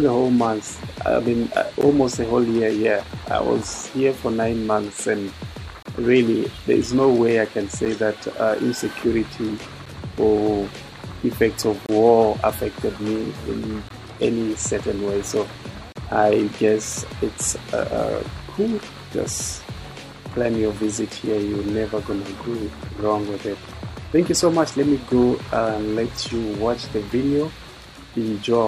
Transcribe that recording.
a whole month, I mean, uh, almost a whole year here. Yeah. I was here for nine months, and really, there is no way I can say that uh, insecurity or effects of war affected me in any certain way. So I guess it's uh, uh cool. Just plan your visit here. You're never gonna go wrong with it. Thank you so much. Let me go and let you watch the video. Enjoy.